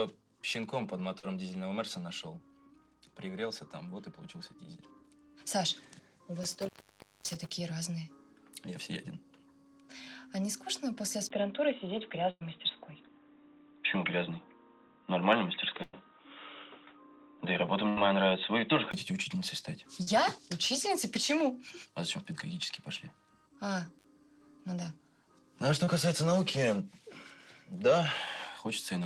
щенком под мотором дизельного Мерса нашел. Пригрелся там, вот и получился дизель. Саш, у вас такие разные. Я все один. А не скучно после аспирантуры сидеть в грязной мастерской? Почему грязный? Нормальная мастерская. Да и работа мне моя нравится. Вы ведь тоже хотите учительницей стать? Я? Учительницей? Почему? А зачем в педагогический пошли? А, ну да. Ну, а что касается науки, да, хочется